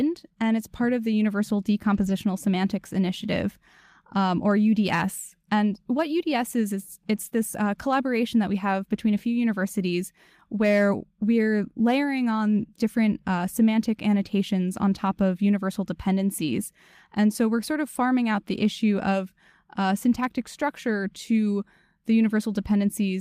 and it's part of the Universal Decompositional Semantics Initiative, um, or UDS, and what UDS is, is it's this uh, collaboration that we have between a few universities where we're layering on different uh, semantic annotations on top of universal dependencies. And so we're sort of farming out the issue of uh, syntactic structure to the universal dependencies